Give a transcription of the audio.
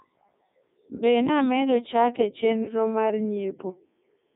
be namedo chake chenromar nyiepo